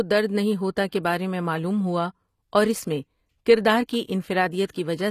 درد نہیں ہوتا کے بارے میں معلوم ہوا اور اس میں کردار کی انفرادیت کی وجہ